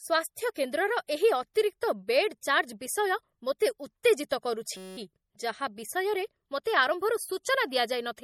ସ୍ୱାସ୍ଥ୍ୟ କେନ୍ଦ୍ରର ଏହି ଅତିରିକ୍ତ ବେଡ୍ ଚାର୍ଜ ବିଷୟ ମୋତେ ଉତ୍ତେଜିତ କରୁଛି, ଯାହା ବିଷୟରେ ମୋତେ ଆରମ୍ଭରୁ ସୂଚନା ଦିଆଯାଇ